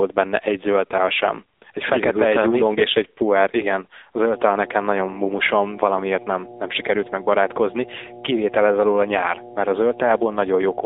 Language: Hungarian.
volt benne egy zöld tea sem. Egy fekete, egy ulong és egy puer. Igen, az zöld nekem nagyon mumusom, valamiért nem, nem sikerült megbarátkozni. Kivétel ez alól a nyár, mert az zöld nagyon jó cold,